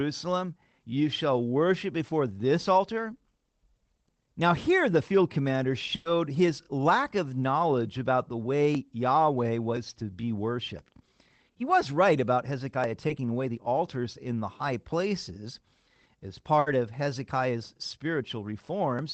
Jerusalem, You shall worship before this altar? Now, here the field commander showed his lack of knowledge about the way Yahweh was to be worshiped. He was right about Hezekiah taking away the altars in the high places as part of Hezekiah's spiritual reforms.